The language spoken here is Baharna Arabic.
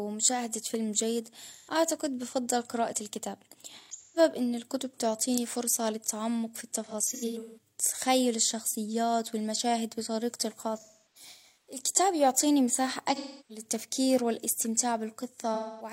مشاهدة فيلم جيد، أعتقد بفضل قراءة الكتاب، بسبب إن الكتب تعطيني فرصة للتعمق في التفاصيل وتتخيل الشخصيات ،والمشاهد بطريقتك الخاصة، الكتاب يعطيني مساحة للتفكير والإستمتاع بالقصة